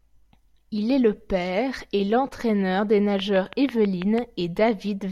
Il est le père et l'entraîneur des nageurs Evelyn et Dávid